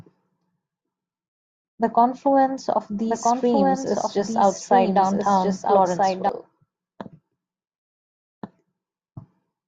The confluence of these streams is just outside downtown Lawrenceville.